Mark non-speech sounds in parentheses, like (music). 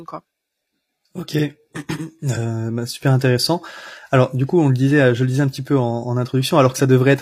quoi. Ok, (coughs) bah, super intéressant. Alors du coup, on le disait, je le disais un petit peu en, introduction, alors que ça devrait être